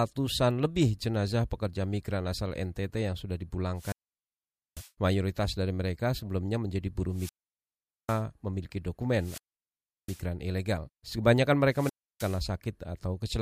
seratusan lebih jenazah pekerja migran asal NTT yang sudah dipulangkan Mayoritas dari mereka sebelumnya menjadi buruh memiliki dokumen migran ilegal. Kebanyakan mereka sakit atau